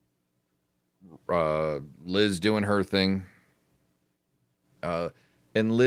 Uh, Liz doing her thing. Uh, and Liz